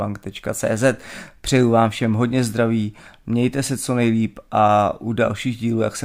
Přeju vám všem hodně zdraví, mějte se co nejlíp a u dalších dílů, jak jsem